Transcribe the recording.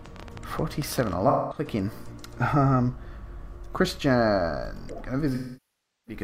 47, a lot clicking. Um, Christian, gonna visit because